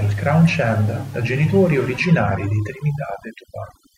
nel Crouch End da genitori originari di Trinidad e Tobago.